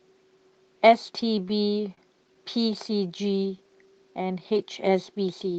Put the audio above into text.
S T B P C G and H S B C